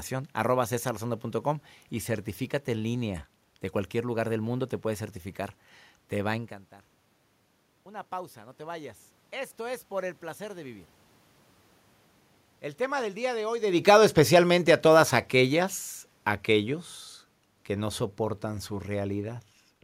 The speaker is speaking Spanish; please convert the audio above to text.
arroba y certifícate en línea. De cualquier lugar del mundo te puedes certificar. Te va a encantar. Una pausa, no te vayas. Esto es por el placer de vivir. El tema del día de hoy dedicado especialmente a todas aquellas, aquellos que no soportan su realidad.